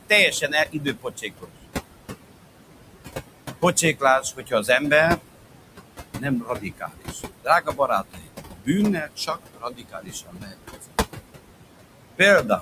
teljesen e- időpocséklós. Pocséklás, hogyha az ember nem radikális. Drága barátaim, a bűnnel csak radikálisan lehet kezelni. Például,